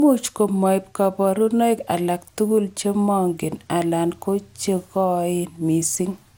Imuch komoib koborunoik alak tukul, chemong'oen alan ko cheng'oen missing .